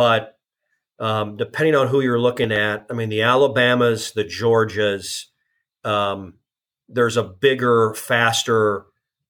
but um, depending on who you're looking at, I mean, the Alabamas, the Georgias, um, there's a bigger, faster,